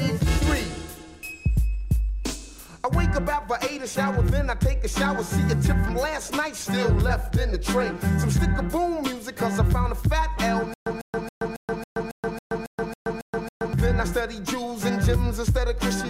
three. I wake up after eight a shower, then I take a shower. See a tip from last night still left in the tray. Some stick boom music, cause I found a fat L. Then I study Jews and gems instead of